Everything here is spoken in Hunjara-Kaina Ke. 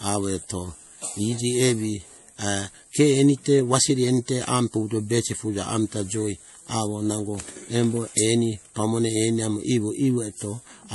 awo eto iji evi err ke enite wasiri enite am puvuto beti fuja amta joi awo nango embo eni pamone eni amo ivu ivu eto